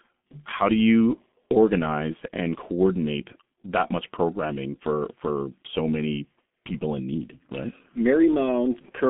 how do you organize and coordinate that much programming for, for so many people in need, right? Marymound